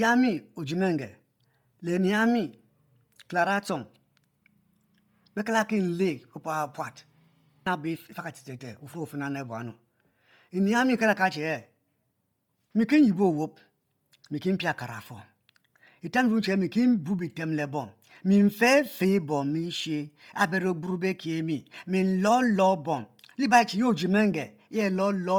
eteyami ojie mengene ehami clara Achong beka lake nle puat puat puat abe fa ka te te te wufuor abu fwanu, ne hami ka la ka lo che e mi ki yibo owop mi ki pia akarafuom, te ami rue chi mi kimbu wutem le bom mi nfe fe bom eshe mi ki bu wutem le bom abe beri ogbuo beki emi, mi lolo bom leba ayi che le ojie menge, he alo lo